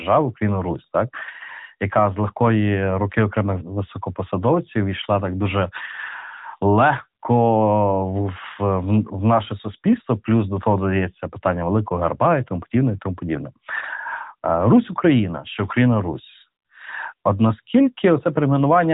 держави Україну Русь, так яка з легкої руки окремих високопосадовців йшла так дуже легко в, в в, наше суспільство, плюс до того додається питання великого герба і тому подібне. і тому подібне. Е, Русь Україна чи Україна Русь? От наскільки це перейменування